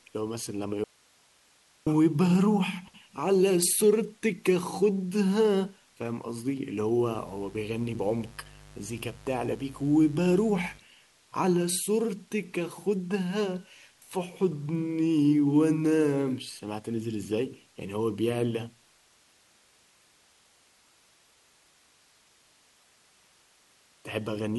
اللي هو مثلا لما يقول وبروح على صورتك اخدها فاهم قصدي اللي هو هو بيغني بعمق مزيكا بتعلى بيك وبروح على صورتك اخدها في حضني وانام مش سمعت نزل ازاي يعني هو بيعلى تحب اغني